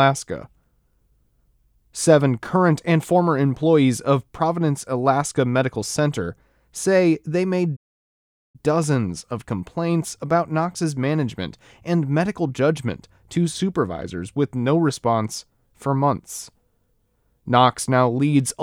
Alaska. Seven current and former employees of Providence Alaska Medical Center say they made dozens of complaints about Knox's management and medical judgment to supervisors with no response for months. Knox now leads